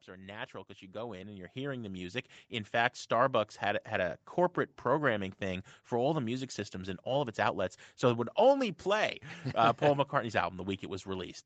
are natural because you go in and you're hearing the music. In fact, Starbucks had had a corporate programming thing for all the music systems and all of its outlets, so it would only play uh, Paul McCartney's album the week it was released.